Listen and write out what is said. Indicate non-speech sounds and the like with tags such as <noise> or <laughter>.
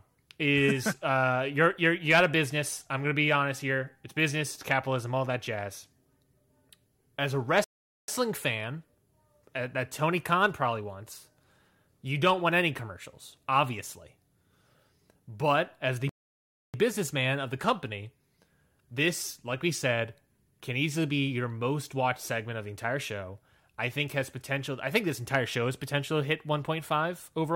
Is <laughs> uh, you're you're you got a business. I'm gonna be honest here. It's business. It's capitalism. All that jazz. As a wrestling fan, uh, that Tony Khan probably wants you don't want any commercials, obviously. But as the businessman of the company, this, like we said, can easily be your most watched segment of the entire show. I think has potential. I think this entire show has potential to hit 1.5 overall